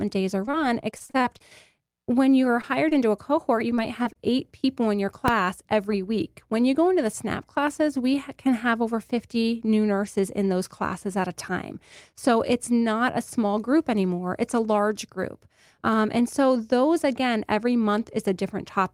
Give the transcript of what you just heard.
days are run, except when you are hired into a cohort, you might have eight people in your class every week. When you go into the SNAP classes, we ha- can have over 50 new nurses in those classes at a time. So it's not a small group anymore, it's a large group. Um, and so, those again, every month is a different topic